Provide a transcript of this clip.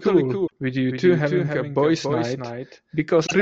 totally cool with you two having a boys' night because